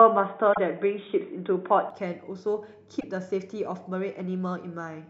master that bring ships into port can also keep the safety of marine animal in mind